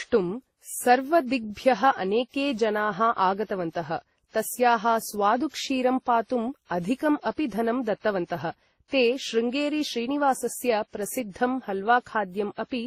द्रष्टुं, सर्वदिग्भ्यः अनेके जनाः आगतवन्तः। तस्याः स्वादुक्षीरं पातुं अधिकं अपि धनं दत्तवन्तः। ते शृङ्गेरी श्रीनिवासस्य, प्रसिद्धं हल्वाखाद्यम् अपि